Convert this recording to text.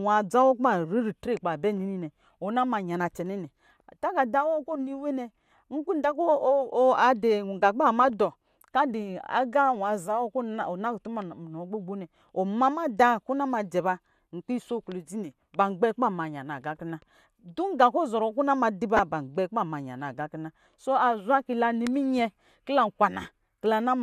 nyi ritre ki ba bɛ nini nɛ takada wɔ kɔ nɔ we nɛ nki nda kɔn adi ga kuba ma dɔ ka di nwa za wɔ kɔ na kutuma munɔ gbo gbo nɛ, ɔnma mada na majɛ nkpi so klodzi nɛ ban gbɛ kiba ma yana ga kina dun ga kɔ zɔrɔ kɔna madiba ban gbɛ ki ba mayana ga kina, azwa kila ni minyɛ kila kwana kila na